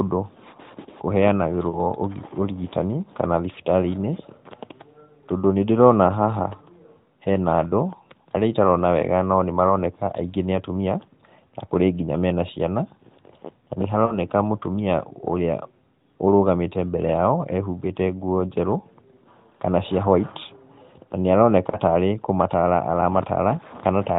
kũndũ kũheanagĩrwo ũrigitani kana thibitari-inĩ, tondũ nĩ ndĩrona haha hena andũ arĩa itarona wega no nĩ maroneka aingĩ nĩ atumia, kũrĩ nginya mena ciana, nĩ haroneka mũtumia ũrĩa ũrũgamĩte mbere yao ehumbĩte nguo njerũ kana cia white, na nĩ aroneka tarĩ kũmatara aramatara kana tarĩ